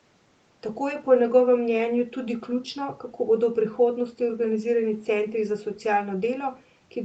Tako je po njegovem mnenju tudi ključno, kako bodo v prihodnosti organizirani centri za socialno delo, ki